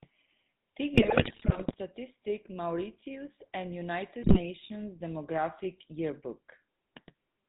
Figures from Statistics Mauritius and United Nations Demographic Yearbook.